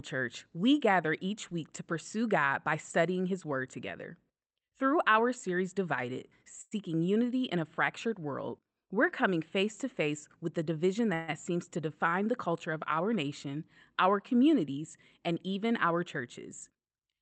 Church, we gather each week to pursue God by studying His Word together. Through our series Divided, Seeking Unity in a Fractured World, we're coming face to face with the division that seems to define the culture of our nation, our communities, and even our churches.